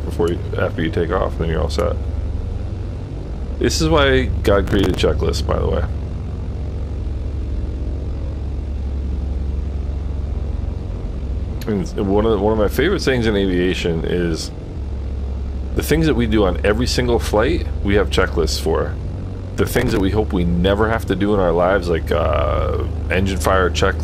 before you, after you take off, and then you're all set. This is why God created checklists, by the way. And one of the, one of my favorite things in aviation is the things that we do on every single flight. We have checklists for the things that we hope we never have to do in our lives, like uh, engine fire